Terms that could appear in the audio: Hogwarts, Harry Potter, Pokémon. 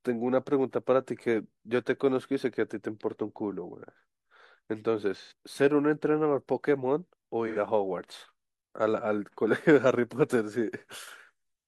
tengo una pregunta para ti que yo te conozco y sé que a ti te importa un culo, güey. Entonces, ¿ser un entrenador Pokémon o a Hogwarts? Al, al colegio de Harry Potter, sí.